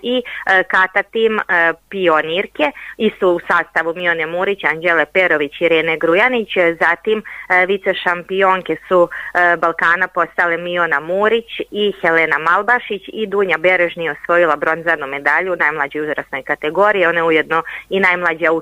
i Katatim pionirke i su u sastavu Mione Murić, Anđele Perović i Irene Grujanić, zatim vice šampionke su Balkana postale Miona Murić i Helena Malbašić i Dunja Berežni osvojila bronzanu medalju u najmlađoj uzrasnoj kategoriji, ona je ujedno i najmlađa